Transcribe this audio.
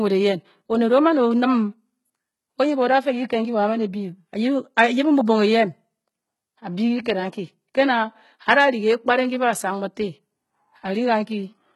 nwed e-yen oned o-man o enim, oyib o o-da fe ke kiked nkí wo a-man e-bii a-yibing bubung eyen a-bii ke kid akyi-ke nǎ a-da ri keh kpare nkí ba a sang bàtè, a-ri kankí